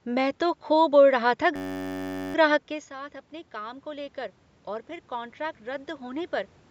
मैं तो खूब उड़ रहा था ग्राहक के साथ अपने काम को लेकर और फिर कॉन्ट्रैक्ट रद्द होने पर मैं आसमान